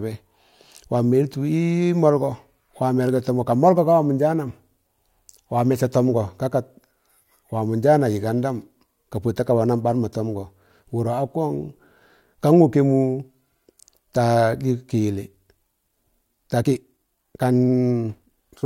kabaị, wam mọ ịltụ ị mọlgọ, wa mergẹ tọmgọ ka mọlgọ ga wamọ njaanụm, wa mẹsẹ tọmgọ ka ka wamọ njaanayị gandam ka pọd takaba nam ɓaan ma tọmgọ, wụro a kọn kan wọkẹ mụ kaa ɓịg kị yịllị takị kan